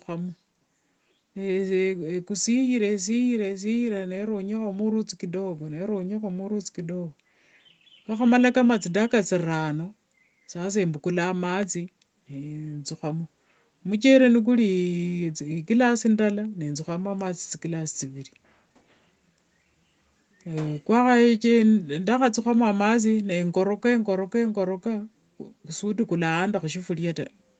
nethukhamo. ekusiyire siyire neronyakhomo ruthi kidogo neronyiakhomo ruthi kidogo. Kwakhamala kama dakika thirano, sasa mbukula amathi nethukhamo. Muchere kuli iglass ndala nethukhamo amathi thiglass thiviri. ndakhathukhamo amathi nengorokangoroka kusudi kwalanda khusivuria.